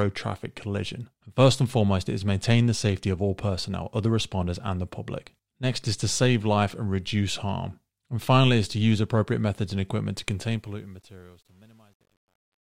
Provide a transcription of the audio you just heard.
Road Traffic Collision. first and foremost, it is maintain the safety of all personnel, other responders, and the public. Next is to save life and reduce harm. And finally is to use appropriate methods and equipment to contain polluting materials to minimize their impact on the